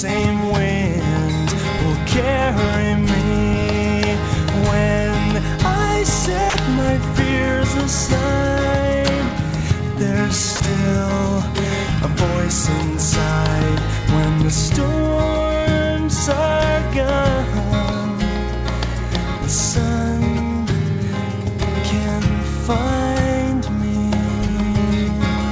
there's still a voice inside when the storms are gone.